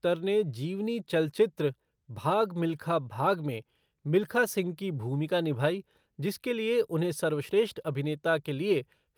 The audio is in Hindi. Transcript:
ने जीवनी चलचित्र 'भाग मिल्खा भाग' में मिल्खा सिंह की भूमिका निभाई जिसके लिए उन्हें सर्वश्रेष्ठ अभिनेता के लिए